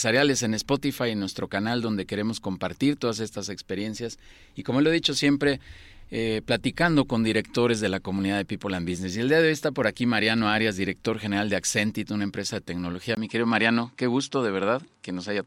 empresariales en Spotify, en nuestro canal donde queremos compartir todas estas experiencias. Y como lo he dicho siempre, eh, platicando con directores de la comunidad de People and Business. Y el día de hoy está por aquí Mariano Arias, director general de Accentit, una empresa de tecnología. Mi querido Mariano, qué gusto de verdad que nos haya